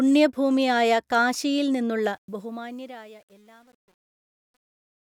പുണ്യഭൂമിയായ കാശിയില്‍ നിന്നുള്ള ബഹുമാന്യരായ എല്ലാവര്‍ക്കും എന്‍റെ ആശംസകള്‍!